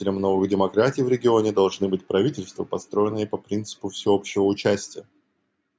новых демократий в регионе должны быть правительства, построенные по принципу всеобщего участия.